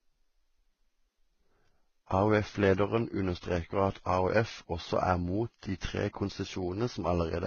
AUF-lederen understreker at AUF også er mot de tre konsesjonene som allerede